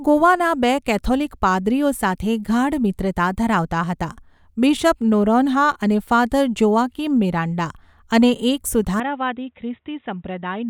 ગોવાના બે કેથોલિક પાદરીઓ સાથે ગાઢ મિત્રતા ધરાવતા હતા, બિશપ નોરોન્હા અને ફાધર જોઆકિમ મિરાન્ડા, અને એક સુધારાવાદી ખ્રિસ્તી સંપ્રદાયનો